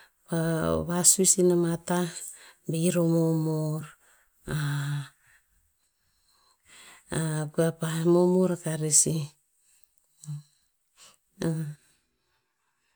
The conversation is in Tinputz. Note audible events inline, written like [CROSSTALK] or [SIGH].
[HESITATION] vasuis inama tah, bir o momor [HESITATION] pa mompr akah rer sih. [HESITATION]